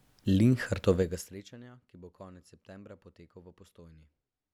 Linhartovega srečanja, ki bo konec septembra potekal v Postojni.